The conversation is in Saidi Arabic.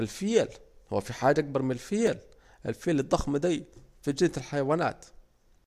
الفيل، هو في حاجة اكبر من الفيل، الفيل الضخم ديه في جنينة الحيوانات